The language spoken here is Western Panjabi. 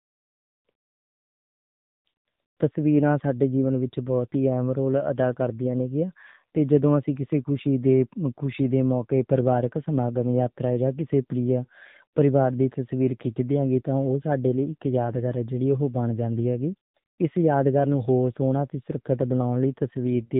تصویراں ساڈے جیون وچ بہت اہم رول ادا کردیئاں نے۔ تے جدوں اسی کسے خوشی دے موقعے، پروارک سماگم یا تندا ہون نال، کسے پریوار دی تصویر کھچدیواں گی تے اوہ ساڈے لئی اک یادگار ہوندی اے جو ہک بن جاندی اے۔ اس یادگار نوں ہور سونا تے سرکشت بناؤندے لئی تصویر دے